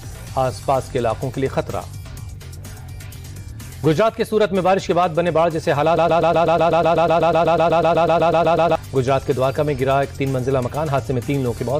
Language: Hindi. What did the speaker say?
आसपास के इलाकों के लिए खतरा गुजरात के सूरत में बारिश के बाद बने बाढ़ जैसे हालात गुजरात के द्वारका में गिरा एक तीन मंजिला मकान हादसे में तीन लोगों की मौत